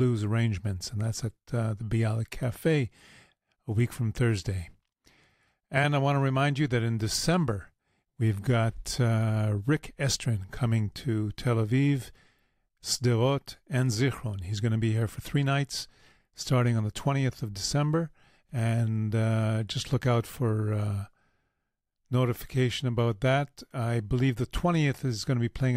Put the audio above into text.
blues arrangements, and that's at uh, the Bialik Cafe a week from Thursday. And I want to remind you that in December we've got uh, Rick Estrin coming to Tel Aviv, Sderot, and Zichron. He's going to be here for three nights, starting on the twentieth of December, and uh, just look out for uh, notification about that. I believe the 20th is going to be playing